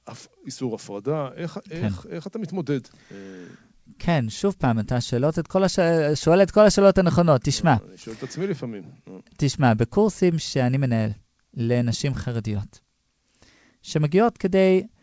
איסור הפרדה, איך, כן. איך, איך אתה מתמודד? אה, כן, שוב פעם, אתה שאלות את כל הש... שואל את כל השאלות הנכונות, תשמע. אה, אני שואל את עצמי לפעמים. תשמע, בקורסים שאני מנהל לנשים חרדיות, שמגיעות כדי